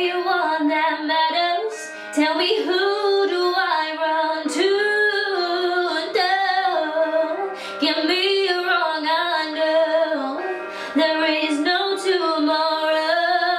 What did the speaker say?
one that matters Tell me who